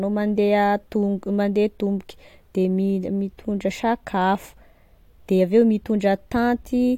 mandeha tong- mande tomboky de mil- mitondra sakafo de avao mitondra tanty